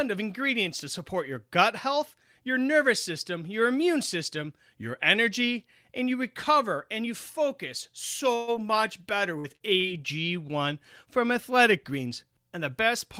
of ingredients to support your gut health your nervous system, your immune system, your energy, and you recover and you focus so much better with AG1 from Athletic Greens. And the best